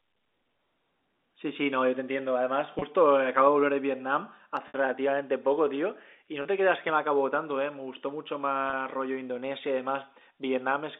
Sí, sí, no, yo te entiendo. Además, justo eh, acabo de volver de Vietnam hace relativamente poco, tío. Y no te creas que me acabó tanto, ¿eh? Me gustó mucho más rollo Indonesia y demás. Vietnam es